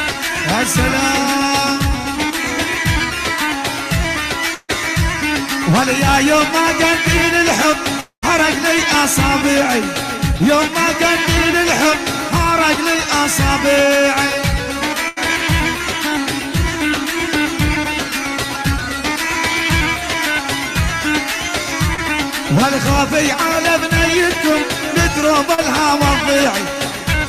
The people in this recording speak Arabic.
السلام وليا يوم ما قدين الحب حرق لي اصابعي يوم ما قدين الحب حرق لي اصابعي هل خافي على بنيتكم نضرب الهوى الضيعي